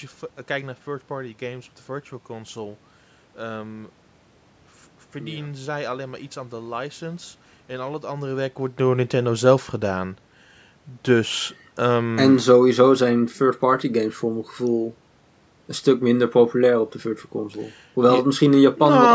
je kijkt naar third-party games op de Virtual Console, ehm, verdienen zij alleen maar iets aan de license en al het andere werk wordt door Nintendo zelf gedaan. Dus... Ehm, en sowieso zijn third-party games voor mijn gevoel een stuk minder populair op de Virtual Console. Hoewel het misschien in Japan wat nou,